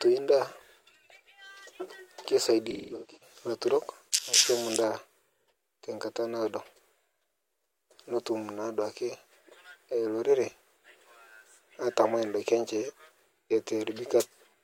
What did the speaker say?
endaa keisia duake ilaturok ashum endaa tenkata naadao netum naa duake olorere aatamai indaiki enche eitu eairibika